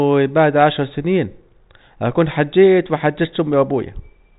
يابووي بعد عشر سنين اكون حجيت وحججت امي وابويا